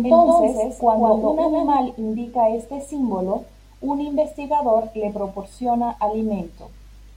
Entonces, cuando un animal indica este símbolo, un investigador le proporciona alimento.